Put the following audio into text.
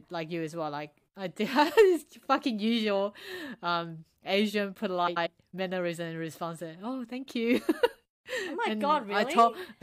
like you as well, like I did this fucking usual um Asian polite mannerism and response. And, oh, thank you. Oh my god, really? I told